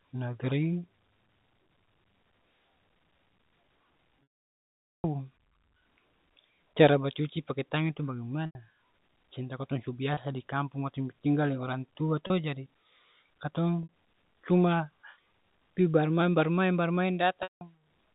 negri, tau cara bacuci pake tangang tu bagemana. Seng tau katong su biasa di kampung tinggal deng orang tua to, jadi katong cuma pi barmaeng-barmaeng barmaeng datang